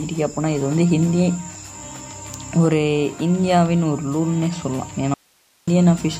அப்படிங்கிறீங்க அப்படின்னா இது வந்து ஹிந்தி ஒரு இந்தியாவின் ஒரு லூன்னே சொல்லலாம் ஏன்னா இந்தியன் அஃபிஷியல்